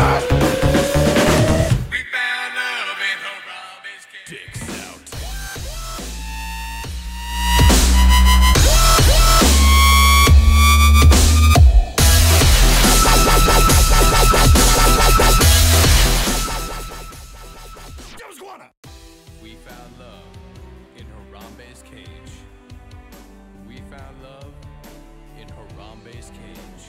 We found We found love in Harambe's cage found love in Harambe's cage.